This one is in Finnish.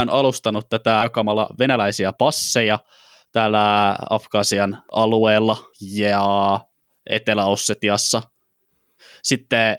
alustanut tätä jakamalla venäläisiä passeja täällä Afgaasian alueella ja Etelä-Ossetiassa. Sitten